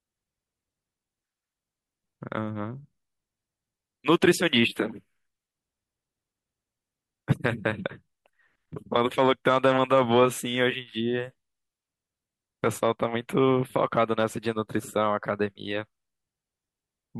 Aham. Nutricionista. Quando falou que tem uma demanda boa assim hoje em dia, o pessoal tá muito focado nessa de nutrição, academia.